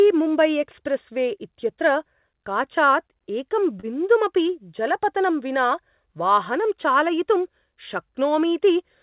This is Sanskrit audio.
देहलीमुम्बै एक्स्प्रेस् वे इत्यत्र काचात् एकं बिन्दुमपि जलपतनं विना वाहनं चालयितुं शक्नोमीति